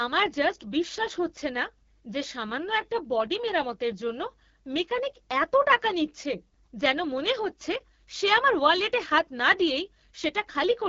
আমার জাস্ট বিশ্বাস হচ্ছে না যে সামান্য একটা বডি মেরামতের জন্য মেকানিক এতো টাকা নিচ্ছে! যেন মনে হচ্ছে সে আমার ওয়ালেটে হাত না দিয়েই সেটা খালি